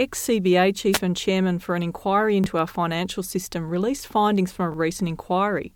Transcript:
ex CBA Chief and Chairman for an inquiry into our financial system, released findings from a recent inquiry.